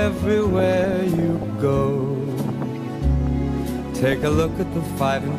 everywhere you go. Take a look at the 5 and